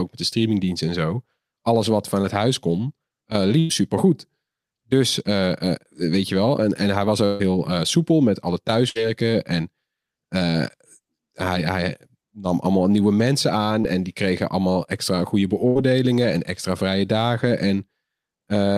ook met de streamingdienst en zo. Alles wat vanuit huis kon, eh, liep supergoed. Dus eh, eh, weet je wel, en, en hij was ook heel soepel met alle thuiswerken. En hij, hij nam allemaal nieuwe mensen aan. En die kregen allemaal extra goede beoordelingen en extra vrije dagen. En uh,